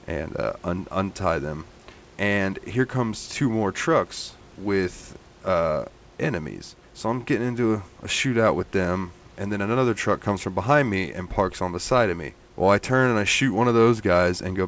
and uh, un- untie them. And here comes two more trucks with uh, enemies. So I'm getting into a, a shootout with them. And then another truck comes from behind me and parks on the side of me. Well, I turn and I shoot one of those guys and go